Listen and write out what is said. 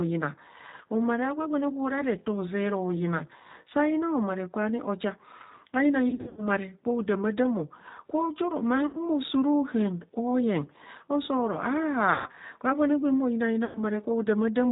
hoyina. homare a gwageane gwo ra reto hozere hoyina, sayina homare kwa ni aja ayina yina homare kwa hodamaadam o gwo jap oro opoo ra ohaan o yeng soo ro ah gwa gwa ne hwem ayina yina homare kwa odomadam